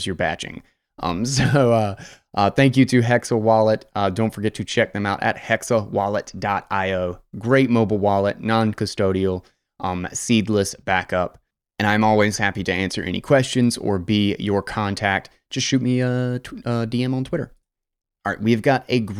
your batching? Um, so uh, uh, thank you to Hexa Wallet. Uh, don't forget to check them out at hexawallet.io. Great mobile wallet, non-custodial, um, seedless backup. And I'm always happy to answer any questions or be your contact just shoot me a, a DM on Twitter. All right, we've got a